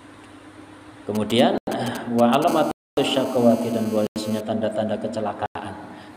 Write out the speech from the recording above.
Kemudian wa alamatus syakawati dan bahwasanya tanda-tanda kecelakaan.